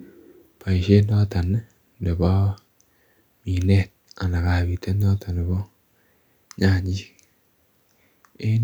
boisiet noton ih nebo kinet anan kabitet noton nebo nyanyik en